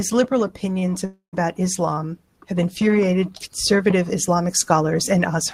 His liberal opinions about Islam have infuriated conservative Islamic scholars and Azhar.